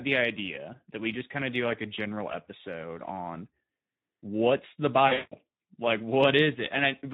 the idea that we just kind of do like a general episode on what's the Bible? Like, what is it? And I,